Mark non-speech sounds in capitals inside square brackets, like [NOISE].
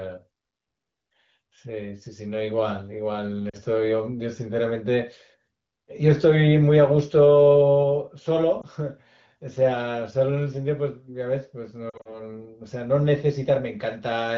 claro. Sí, sí, sí, no, igual, igual, esto yo, yo sinceramente. Yo estoy muy a gusto solo, [LAUGHS] o sea, solo en el sentido, pues, ya ves, pues no, o sea, no necesitar, me encanta